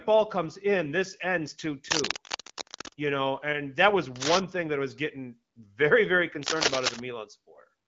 ball comes in, this ends two two. You know, and that was one thing that I was getting very very concerned about as a Milan supporter.